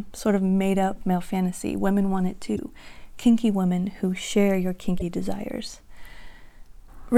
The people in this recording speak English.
sort of made up male fantasy. Women want it too. Kinky women who share your kinky desires.